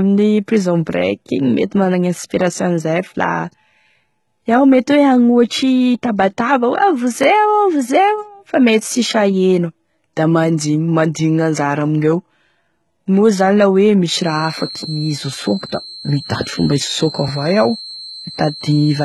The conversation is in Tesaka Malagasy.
amin'ny prison break igny mety managny inspiration an'izay fa la iaho mety hoe hagnohatry itabataba hoe vonzeo vonzeo o,fa mety sy hisy haheno da mandigny, mandigny gn' anjara amingneo moa zany la hoe misy raha afaky izosoako da mitady fomba hizosoako avao iaho, mitady